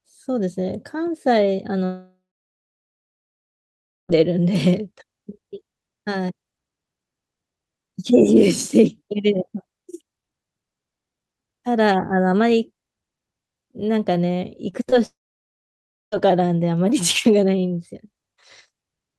そうですね。関西、あでるんで、はい。経由していて、ただ、あの、あまり、なんかね、行くとしとかなんで、あまり時間がないんですよ。